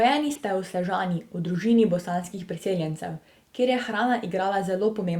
Rojeni ste v Sežani v družini bosanskih priseljencev, kjer je hrana igrala zelo pomembno